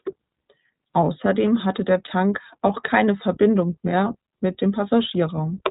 Außerdem hatte der Tank auch keine Verbindung mehr mit dem Passagierraum.